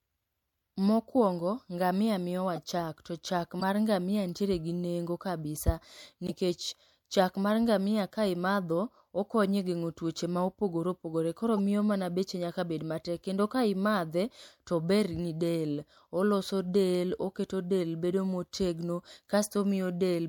Mokwongo ngamia miyowa chak, to chak mar ngamia nitiere gi nengo kabisa. Nikech chak mar ngamia ka imadho, okonyo e geng'o tuoche ma opogore opogore. Koro miyo mana beche nyaka bed ma tek. Kendo ka imadhe, tober ni del. Oloso del, oketo del bedo motegno, kasto omiyo del